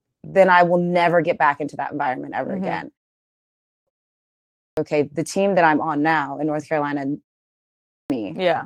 then I will never get back into that environment ever mm-hmm. again. okay, the team that I'm on now in North Carolina me. Yeah.